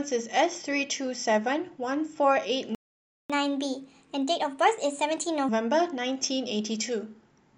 is S three two seven one four eight nine B and date of birth is seventeen November nineteen eighty two